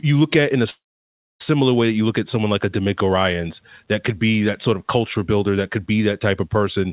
you look at in a similar way that you look at someone like a DeMeco Ryans that could be that sort of culture builder that could be that type of person